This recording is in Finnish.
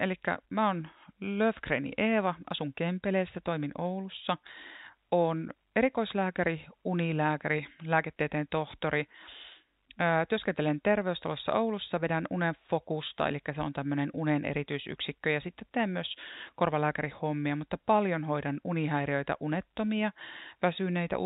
eli mä oon Löfgreni Eeva, asun Kempeleessä, toimin Oulussa. Oon erikoislääkäri, unilääkäri, lääketieteen tohtori Työskentelen terveystalossa Oulussa, vedän unen fokusta, eli se on tämmöinen unen erityisyksikkö ja sitten teen myös korvalääkärihommia, mutta paljon hoidan unihäiriöitä, unettomia, väsyneitä,